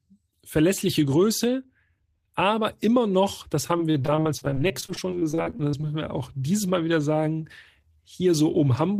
verlässliche Größe, aber immer noch, das haben wir damals beim Nexo schon gesagt und das müssen wir auch dieses Mal wieder sagen, hier so um